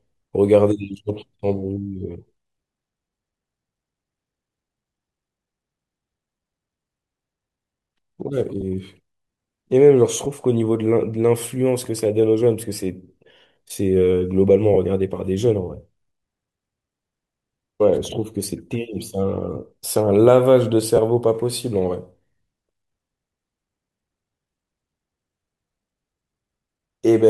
Regarder les gens qui s'embrouillent. euh, Ouais, et, et même, genre, je trouve qu'au niveau de l'in- de l'influence que ça donne aux jeunes, parce que c'est c'est euh, globalement regardé par des jeunes en vrai. Ouais, je trouve que c'est terrible. C'est un, c'est un lavage de cerveau pas possible en vrai. Et